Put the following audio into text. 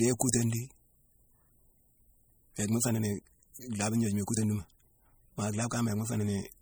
ikutodingh. yackma fééni nii mhaabe gnojuma ikutodinghma. Ma lhaabe kaama yéckma féni nii